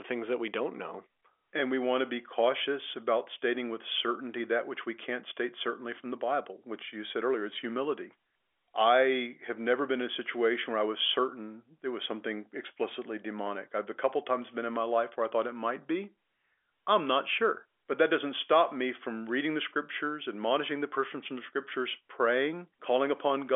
things that we don't know and we want to be cautious about stating with certainty that which we can't state certainly from the Bible, which you said earlier is humility. I have never been in a situation where I was certain there was something explicitly demonic. I've a couple times been in my life where I thought it might be. I'm not sure. But that doesn't stop me from reading the scriptures, admonishing the person from the scriptures, praying, calling upon